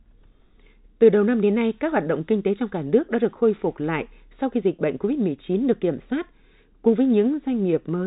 Từ đầu năm đến nay, các hoạt động kinh tế trong cả nước đã được khôi phục lại sau khi dịch bệnh COVID-19 được kiểm soát. Cùng với những doanh nghiệp mới